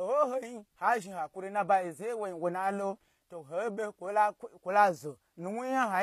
oho honyi zhni hakuri nnaɓai zeye nwoin owonu'a lo to hoɓe kwola zo nuwnu nya